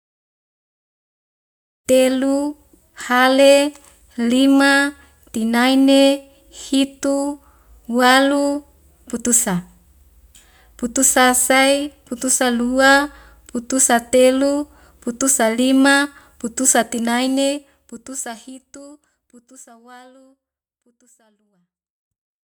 lua, telu, hale, lima, tinaene, hitu, walu, putusa, putusa sai, putusa lua, putusa telu, putusa lima, putusa tinaene, putusa hitu, putusa walu, putusa lua